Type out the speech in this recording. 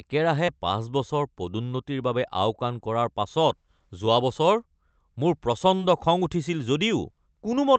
একেৰাহে ৫ বছৰ পদোন্নতিৰ বাবে আওকাণ কৰাৰ পাছত যোৱা বছৰ মোৰ প্ৰচণ্ড খং উঠিছিল যদিও কোনোমতে